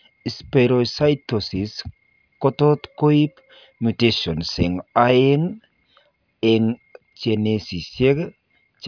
spherocytosis kotot koib mutations eng' aeng'e eng' genisiek